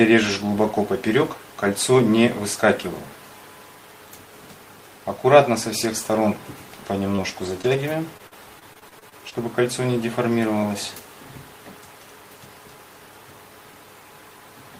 режешь глубоко поперек, кольцо не выскакивало. Аккуратно со всех сторон понемножку затягиваем, чтобы кольцо не деформировалось.